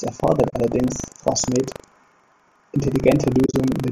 erfordert allerdings, Frau Smet, intelligente Lösungen der